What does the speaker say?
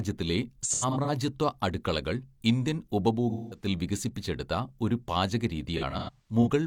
സാമ്രാജ്യത്തിലെ സാമ്രാജ്യത്വ അടുക്കളകൾ ഇന്ത്യൻ ഉപഭൂഖണ്ഡത്തിൽ വികസിപ്പിച്ചെടുത്ത ഒരു പാചകരീതിയാണ് മുഗൾ